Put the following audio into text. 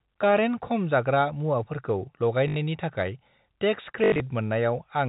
कारेन्ट-खम जाग्रा मुवाफोरखौ लगायनायनि थाखाय टेक्स क्रेडिट मोन्नायाव